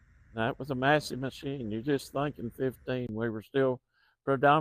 That was a massive machine. You just think in 15, we were still predominantly